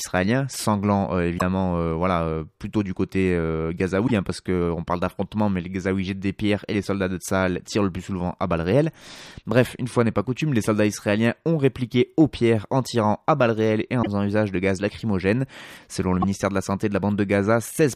israéliens, sanglants euh, évidemment euh, voilà, plutôt du côté gazaoui, hein, parce qu'on parle d'affrontement mais les gazaouis jettent des pierres et les soldats de Tsahal tirent le plus souvent à balles réelles. Bref, une fois n'est pas coutume, les soldats israéliens ont répliqué aux pierres en tirant à balles réelles et en faisant usage de gaz lacrymogène. Selon le ministère de la Santé de la bande de Gaz 16